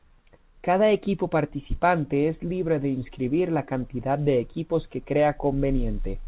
Cada equipo participante es libre de inscribir la cantidad de equipos que crea conveniente.